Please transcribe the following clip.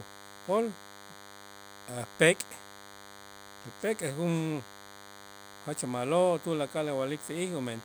tupol a' pek' pek' jun jach ma'lo' tulakal wa'lik ti'ij umentik